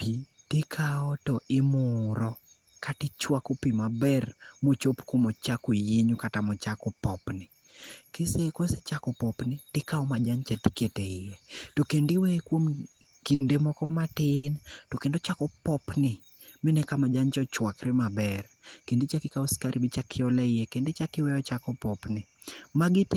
pi, to ikawo to imuro kata ichuako pi maber mochop kuma ochako yienyo kata ochako popni. Kosechako popni to ikawo majand cha to iketo eiye. To kendo iweye kuom kinde moko matin to kendo ochako opopni mine ka machand cha ochuakre maber. Kendo ichako ikawo sukari bende iolo eiye. Kendom ichako iweye ochako opopni. Magi te